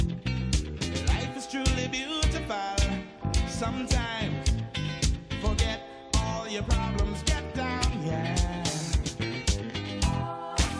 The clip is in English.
Life is truly beautiful. Sometimes forget all your problems, get down, yeah.